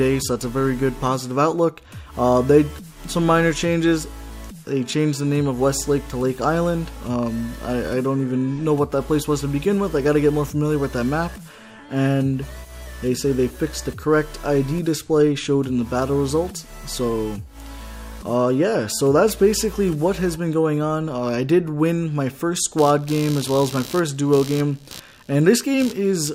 day. So that's a very good positive outlook. Uh, they some minor changes. They changed the name of Westlake to Lake Island. Um, I, I don't even know what that place was to begin with. I got to get more familiar with that map. And they say they fixed the correct ID display showed in the battle results. So uh, yeah, so that's basically what has been going on. Uh, I did win my first squad game as well as my first duo game. And this game is